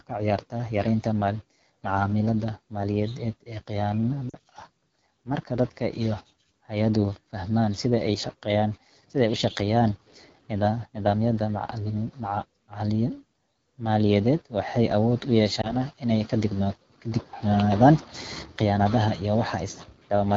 ka ciyaartaa yareynta macaamillada maaliyadeed ee khiyaanada ah. Marka dadka iyo hay'aduhu fahmaan sida ay u shaqeeyaan nidaamyada maaliyadeed, waxay awood u yeeshaan inay ka digtoonaadaan khiyaanada iyo wax isdabamarinta.